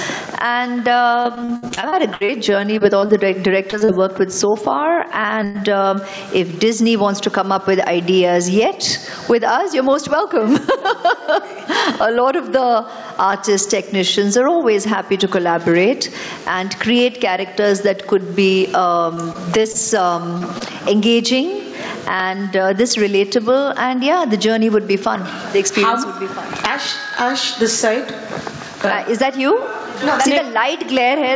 And um, I've had a great journey with all the directors I've worked with so far. And um, if Disney wants to come up with ideas yet with us, you're most welcome. a lot of the artists, technicians are always happy to collaborate and create characters that could be um, this um, engaging and uh, this relatable. And yeah, the journey would be fun the experience would be fun. Ash, Ash, this side. Uh, is that you? See the light glare here,